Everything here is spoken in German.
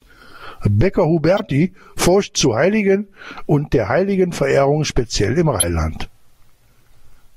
Becker-Huberti forscht zu Heiligen und der Heiligenverehrung speziell im Rheinland.